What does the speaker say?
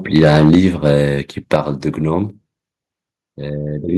il a un livre euh, qui parle de gnomes. Euh, les